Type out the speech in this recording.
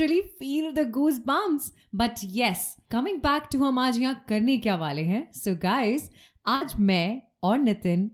feel the goose bumps but yes coming back to हम आज यहाँ करने क्या वाले हैं सो so गाइस आज मैं और नितिन